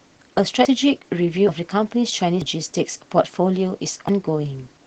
a strategic review of the company's Chinese logistics portfolio is ongoing